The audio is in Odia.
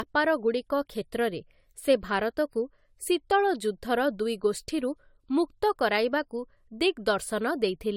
ବ୍ୟାପାରଗୁଡ଼ିକ କ୍ଷେତ୍ରରେ, ସେ ଭାରତକୁ ଶୀତଳ ଯୁଦ୍ଧର ଦୁଇ ଗୋଷ୍ଠୀରୁ ମୁକ୍ତ କରାଇବାକୁ ଦିଗ୍‌ଦର୍ଶନ ଦେଇଥିଲେ